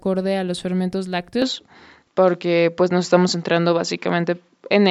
acorde a los fermentos lácteos, porque pues nos estamos entrando básicamente en